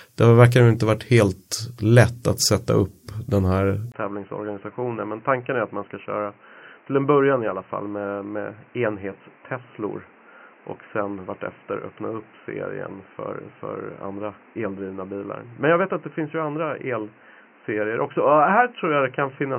det verkar inte varit helt lätt att sätta upp den här tävlingsorganisationen. Men tanken är att man ska köra till en början i alla fall med, med enhetsteslor och sen vartefter öppna upp serien för, för andra eldrivna bilar. Men jag vet att det finns ju andra elserier också. Och här tror jag det kan finnas